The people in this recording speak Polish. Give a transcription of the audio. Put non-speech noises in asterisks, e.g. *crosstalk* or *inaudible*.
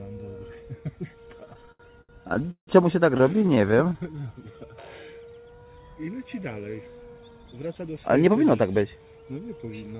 mam dobry. *laughs* A czemu się tak robi? Nie wiem. I leci dalej. Wraca do Ale nie powinno tak być. No nie powinno.